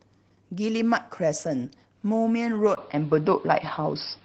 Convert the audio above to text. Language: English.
Guillemard Crescent Moulmein Road and Bedok Lighthouse